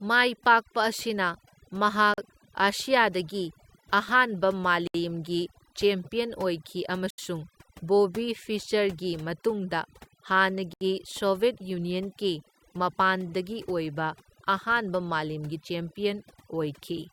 ꯃꯥꯏꯄꯥꯛꯄ ꯑꯁꯤꯅ ꯃꯍꯥꯛ ꯑꯦꯁ꯭ꯌꯥꯗꯒꯤ ꯑꯍꯥꯟꯕ ꯃꯥꯂꯦꯝꯒꯤ ꯆꯦꯝꯄ꯭ꯌꯟ ꯑꯣꯏꯈꯤ ꯑꯃꯁꯨꯡ ꯕꯣꯕꯤ ꯐꯤꯁꯆꯔꯒꯤ ꯃꯇꯨꯡꯗ ꯍꯥꯟꯅꯒꯤ ꯁꯣꯚ꯭ꯌꯦꯠ ꯌꯨꯅ꯭ꯌꯟꯒꯤ ꯃꯄꯥꯟꯗꯒꯤ ꯑꯣꯏꯕ ꯑꯍꯥꯟꯕ ꯃꯥꯂꯦꯝꯒꯤ ꯆꯦꯝꯄ꯭ꯌꯟ ꯑꯣꯏꯈꯤ꯫